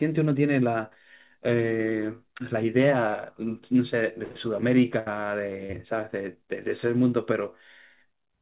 uno tiene la, eh, la idea, no sé, de Sudamérica, de, ¿sabes? De, de, de ese mundo, pero,